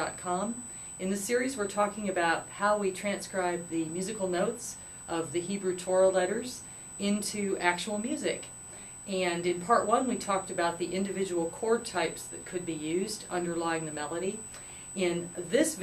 In the series, we're talking about how we transcribe the musical notes of the Hebrew Torah letters into actual music. And in part one, we talked about the individual chord types that could be used underlying the melody. In this